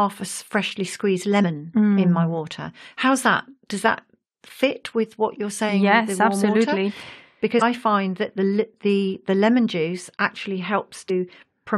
a freshly squeezed lemon mm. in my water. How's that? Does that fit with what you're saying? Yes, absolutely. Water? Because I find that the the the lemon juice actually helps to